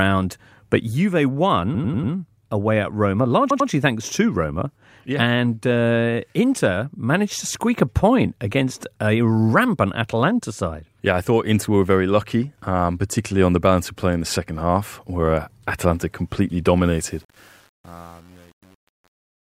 round, but Juve won away at Roma, largely thanks to Roma. Yeah. And uh, Inter managed to squeak a point against a rampant Atalanta side. Yeah, I thought Inter were very lucky, um, particularly on the balance of play in the second half, where Atalanta completely dominated. Um, you know, if you look at kind of